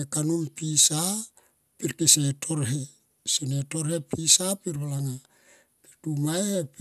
kanum pisa kese tor he kesene tor he pisa vanga ke tumai e he